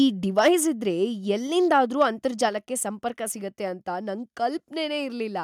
ಈ ಡಿವೈಸ್‌ ಇದ್ರೆ ಎಲ್ಲಿಂದ್ಲಾದ್ರೂ ಅಂತರ್ಜಾಲಕ್ಕೆ ಸಂಪರ್ಕ ಸಿಗತ್ತೆ ಅಂತ ನಂಗ್‌ ಕಲ್ಪನೆನೇ ಇರ್ಲಿಲ್ಲ.